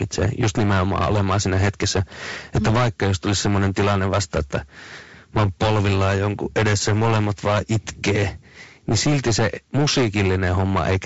tulkitsemaan just nimenomaan olemaan siinä hetkessä. Että mm. vaikka jos tulisi semmoinen tilanne vasta, että mä oon polvillaan jonkun edessä ja molemmat vaan itkee, niin silti se musiikillinen homma ei